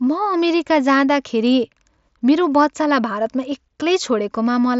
म अमेरिका जाँदाखेरि मेरो बच्चालाई भारतमा एक्लै छोडेकोमा